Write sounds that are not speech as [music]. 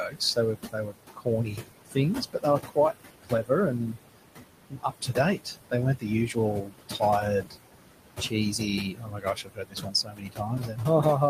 jokes. They were they were corny things, but they were quite clever and up to date. They weren't the usual tired, cheesy. Oh my gosh, I've heard this one so many times, and [laughs] ha ha ha, it's so